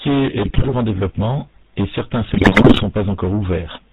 sentier est toujours en développement, et certains segments ne sont pas encore ouverts.